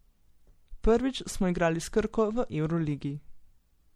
Prvič smo igrali s Krko v evroligi.